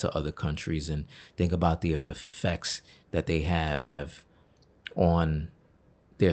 other countries and think about the effects that they have on their